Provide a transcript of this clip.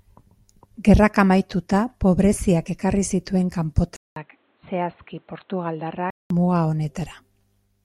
Gerrak amaituta, pobreziak ekarri zituen kanpotarrak, zehazki portugaldarrak, muga honetara.